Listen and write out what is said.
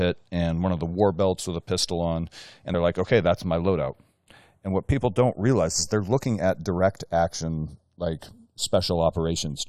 and one of the war belts with a pistol on and they're like okay that's my loadout and what people don't realize is they're looking at direct action like special operations